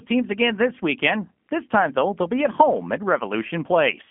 teams again this weekend. This time, though, they'll be at home at Revolution Place.